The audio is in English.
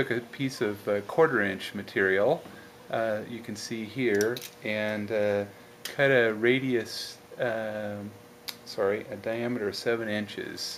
a piece of uh, quarter inch material, uh, you can see here, and uh, cut a radius um, sorry, a diameter of 7 inches